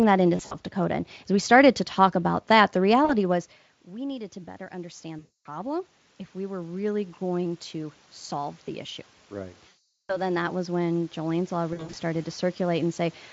that into South Dakota? And as we started to talk about that, the reality was we needed to better understand problem if we were really going to solve the issue. Right. then that was when Jolene's Law really started to circulate and say,